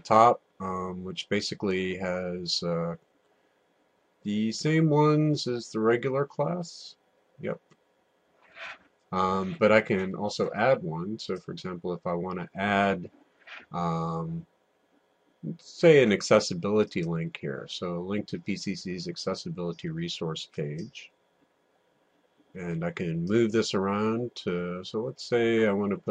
top, um, which basically has uh, the same ones as the regular class. Yep. Um, but I can also add one. So for example, if I want to add, um, say, an accessibility link here. So a link to PCC's accessibility resource page. And I can move this around to, so let's say I want to